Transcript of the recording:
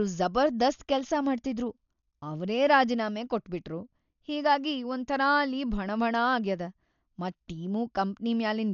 ಜಬರ್ದಸ್ತ್ ಕೆಲ್ಸಾ ಮಾಡ್ತಿದ್ರು, ಅವ್ರೇ ರಾಜೀನಾಮೆ ಕೊಟ್ಬಿಟ್ರು, ಹಿಂಗಾಗಿ ಒಂಥರಾ ಅಲ್ಲಿ ಭಣಭಣ ಆಗ್ಯಾದ ಮತ್‌ ಟೀಮೂ ಕಂಪನಿ ಮ್ಯಾಲಿನ್